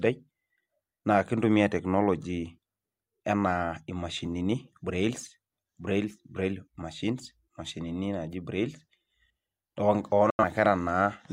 naa kintumia technology enaa imashinini brailles, braille machines imashinini naaji braille oo nena kera naa